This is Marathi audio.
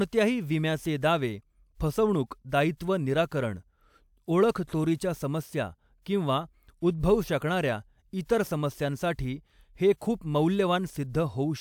कोणत्याही विम्याचे दावे, फसवणूक दायित्व निराकरण, ओळख चोरीच्या समस्या किंवा उद्भवू शकणार्या इतर समस्यांसाठी हे खूप मौल्यवान सिद्ध होऊ